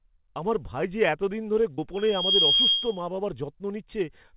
আমার ভাই যে এতদিন ধরে গোপনে আমাদের অসুস্থ মা বাবার যত্ন নিচ্ছে